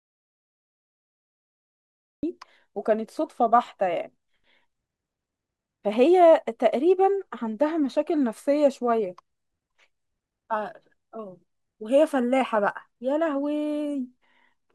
وكانت صدفة بحتة يعني فهي تقريبا عندها مشاكل نفسية شوية ف- اه وهي فلاحة بقى يا لهوي